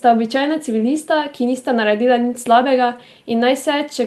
Sta običajna civilista, ki nista naredila nič slabega in naj se, če